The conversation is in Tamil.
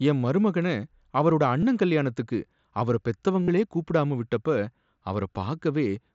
என் மருமகனை அவரோட அண்ணன் கல்யாணத்துக்கு அவரபெத்தவங்களே கூப்பிடாம விட்டப்ப அவர பாக்கவே